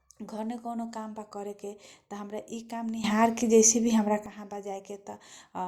घरमे कौनो कामबा करेके हमर इ काम बिहान के जैसे भि कहाँ जाएके त